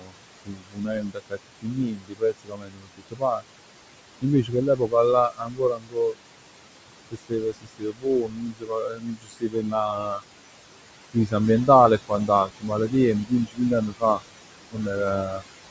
cu cu n'euro nun t'accatt chiù nient. 'E prezzi che aumentano p' tutt part. Invece chell'epoca là ancora ancora s' stev, s' stev buon. Nun s', nun c' steven crisi ambientali e quant'altro, malatie. Quinnic, vint'ann fa nun era,